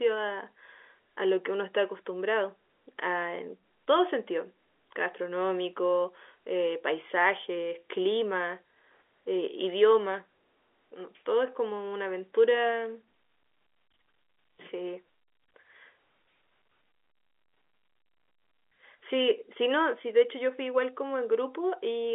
a, a lo que uno está acostumbrado, a- en todo sentido, gastronómico, eh, paisajes, clima, eh, idioma, no, todo es como una aventura, sí. Sí, si no, sí, de hecho yo fui igual como en grupo y